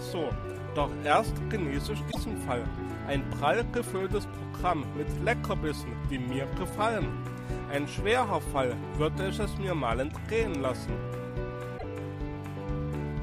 so. Doch erst genieße ich diesen Fall. Ein prall gefülltes Programm mit Leckerbissen, die mir gefallen. Ein schwerer Fall würde ich es mir mal entgehen lassen.